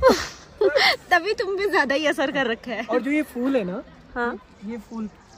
तभी तुम भी ज्यादा ही असर कर रखा है और जो ये फूल है ना हाँ ये फूल